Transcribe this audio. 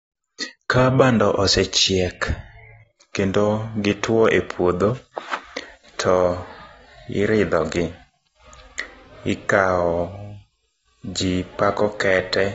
Ka bando osechiek, kendo gitwo e puodho, to iridhogi. Ikawo nji pako kete,